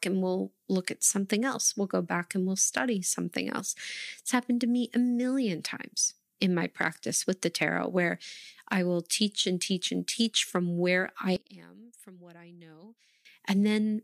and we'll look at something else. We'll go back and we'll study something else. It's happened to me a million times in my practice with the tarot where I will teach and teach and teach from where I am, from what I know, and then